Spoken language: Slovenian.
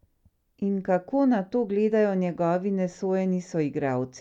In kako na to gledajo njegovi nesojeni soigralci?